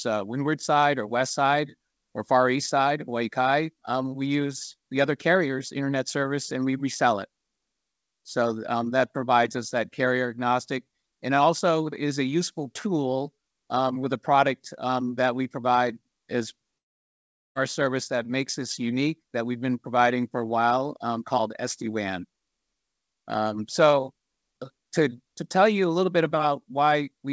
uh, Windward Side or West Side or Far East Side, Waikai, um, we use the other carrier's internet service and we resell it. So um, that provides us that carrier agnostic. And also is a useful tool um, with a product um, that we provide as our service that makes this unique that we've been providing for a while um, called SD-WAN. Um, so uh, to, to tell you a little bit about why